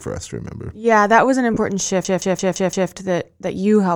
for us to remember. Yeah, that was an important shift that that you helped